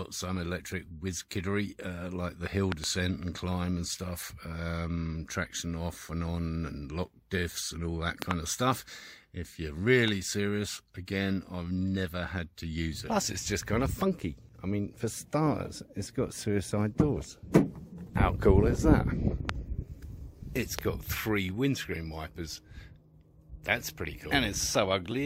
some electric whiz kiddery, uh, like the hill descent and climb and stuff, um, traction off and on, and lock diffs and all that kind of stuff. If you're really serious, again, I've never had to use it. Plus, it's just kind of funky. I mean, for starters, it's got suicide doors. How cool is that? It's got three windscreen wipers. That's pretty cool. And it's so ugly,